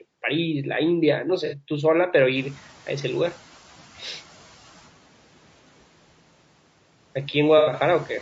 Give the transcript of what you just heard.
París, la India, no sé, tú sola, pero ir a ese lugar. ¿Aquí en Guadalajara o qué?